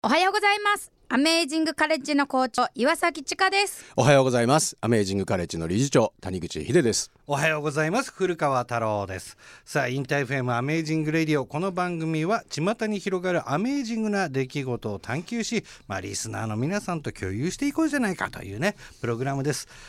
おはようございますアメージングカレッジの校長岩崎千佳ですおはようございますアメージングカレッジの理事長谷口秀ですおはようございます古川太郎ですさあインターフェームアメージングレディオこの番組は巷に広がるアメージングな出来事を探求しまあリスナーの皆さんと共有していこうじゃないかというねプログラムです